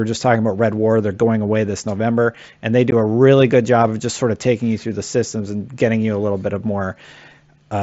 were just talking about Red War. They're going away this November, and they do a really good job of just sort of taking you through the systems and getting you a little bit of more uh,